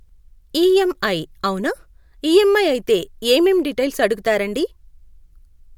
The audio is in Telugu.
ఈఏంఐ అవునా, ఈఎమ్ఐ అయితే ఏమేం డీటైల్స్ అడుగుతారండి?